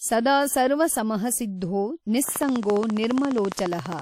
ಸದಾ ಸರ್ವಸಮಃ ಸಿದ್ಧೋ ನಿಃಸಂಗೋ ನಿರ್ಮಲೋಽಚಲಃ।